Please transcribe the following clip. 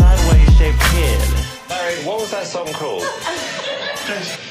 sideways shaped head. Larry, what was that song called?